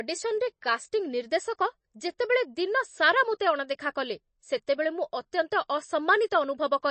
ଅଡିଶନରେ, casting ନିର୍ଦ୍ଦେଶକ ଯେତେବେଳେ ଦିନସାରା ମୋତେ ଅଣଦେଖା କଲେ, ସେତେବେଳେ ମୁଁ ଅତ୍ୟନ୍ତ ଅସମ୍ମାନିତ ଅନୁଭବ